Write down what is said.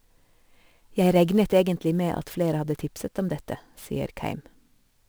Jeg regnet egentlig med at flere hadde tipset om dette , sier Keim.